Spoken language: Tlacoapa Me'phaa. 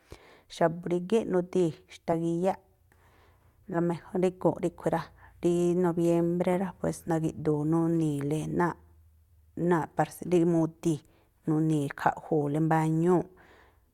Xa̱bu̱ rígíꞌ nudii̱ xtagíyáꞌ, rí gu̱nꞌ ríꞌkhui̱ rá, rí nobiémbré rá, pues nagi̱ꞌdu̱u̱ nuni̱ni̱le náa̱ꞌ, náa̱ꞌ pars, rí mudii̱, nuni̱khaꞌju̱u̱le mbañúu̱ꞌ.